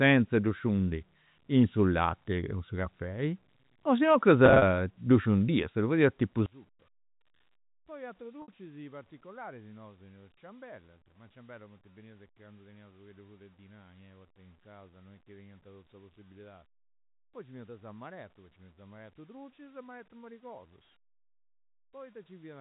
senza ddu sciundi in su latti o in su caffei, o sinuncas ddu sciundiast, ddu fadiat tipu suppa. Poi aterus particolaris nosu teneus i' ciambellas, ma i' ciambellas funt benidas candu teniaus u' pagheddu prus de dinai eh, poita insaras non est chi teniant totus sa possibilidadi. Poi nci fiant is amaretus, poita nci fiant is amaretus drucis e amaretus marigosus. Poi ita nci fiat